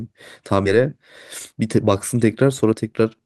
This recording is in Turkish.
Tamir yere. Bir te- baksın tekrar sonra tekrar